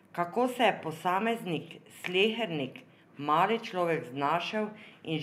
Kako se je posameznik, slehernik, mali človek znašel in